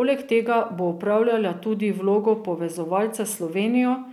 Poleg tega bo opravljala tudi vlogo povezovalca s Slovenijo,